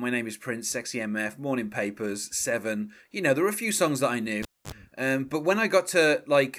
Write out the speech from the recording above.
my name is Prince, Sexy MF, Morning Papers, Seven. You know, there were a few songs that I knew, um, but when I got to like